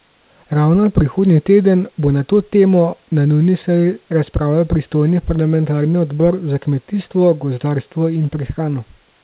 Ravno prihodnji teden bo na to temo na nujni seji razpravljal pristojni parlamentarni odbor za kmetijstvo, gozdarstvo in prehrano.